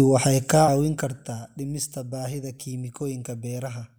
waxay kaa caawin kartaa dhimista baahida kiimikooyinka beeraha.